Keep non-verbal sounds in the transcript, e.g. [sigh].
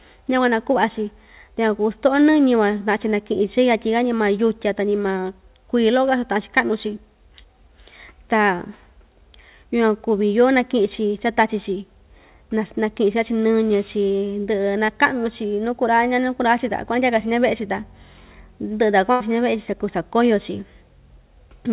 ña kuanakuꞌva‑chi ta yukuan kuu stoꞌo niñɨ van taꞌan‑chi nakiꞌi‑chi cha yatyi‑ka tyi ñimaa yutya ta ñimaa kui loꞌo‑ka soo taꞌan‑chi kaꞌnu‑chi ta yukuan kuvi nakɨꞌɨ‑chi cha itachi‑chi [unintelligible] niñɨ‑chi ndɨꞌɨ nakaꞌnu‑chi nuu kura‑ña nuu kura‑chi ta kunandyaka‑chi ndya veꞌe‑chi ta ndɨꞌɨ ta kuaꞌan‑chi ndya veꞌe‑chi ta kuu sakoyo‑chi